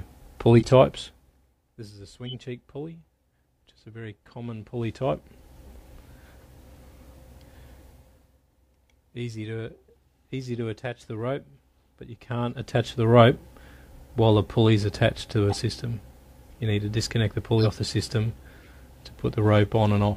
pulley types. This is a swing cheek pulley, which is a very common pulley type. Easy to easy to attach the rope, but you can't attach the rope while the pulley's attached to a system. You need to disconnect the pulley off the system to put the rope on and